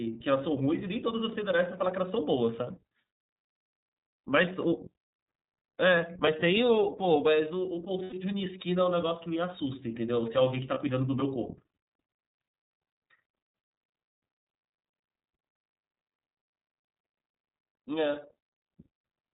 que elas são ruins e nem todas as federais pra falar que elas são boas, sabe? Mas o, é, mas tem o, pô, mas o, o conceito de unisquina é um negócio que me assusta, entendeu? Se é alguém que tá cuidando do meu corpo. É,